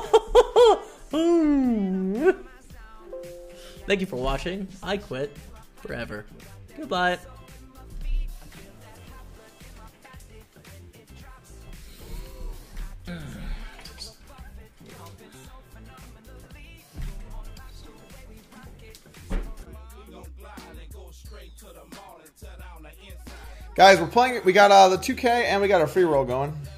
Boom! Thank you for watching. I quit forever. Goodbye. Guys, we're playing it. We got uh, the 2K and we got our free roll going.